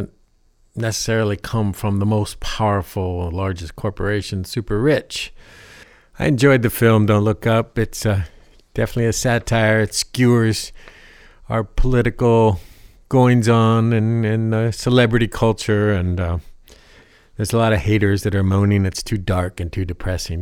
necessarily come from the most powerful, largest corporation, super rich. I enjoyed the film. Don't look up. It's uh, definitely a satire. It skewers our political goings on and, and celebrity culture. And uh, there's a lot of haters that are moaning it's too dark and too depressing.